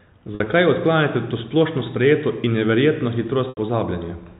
Zakaj odklanjate to splošno sprejeto in neverjetno hitrost pozabljanja?